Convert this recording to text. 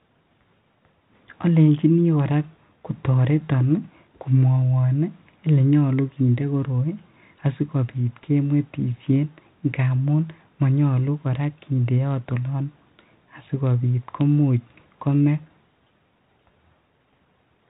alechini kora kotaretan komwaan ii ele nyaluu kindee koroi asikobiit akemwetisheen ngamuun manyaluu kora kindeat olaan asikobiit komuuch komee.